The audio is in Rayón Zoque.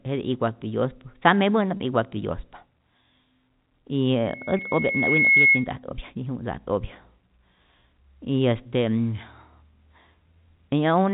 jete igual ti yospa, tzame pä'na'p igualti yospa y e ät opya't'ijna wina, yäti nta'at opya, nijuwä nta'at opya, y este y ä une'